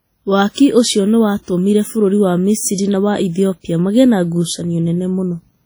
Waki ũcio nĩ watũmire bũrũri wa Miciri na wa Ethiopia magĩe na ngucanio nene mũno.